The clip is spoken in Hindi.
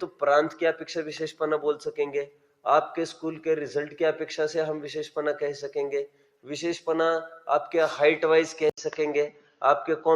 तो प्रांत की अपेक्षा विशेषपना बोल सकेंगे आपके स्कूल के रिजल्ट की अपेक्षा से हम विशेषपना कह सकेंगे विशेषपना आपके हाइट वाइज कह सकेंगे आपके कॉम्प्लेक्शन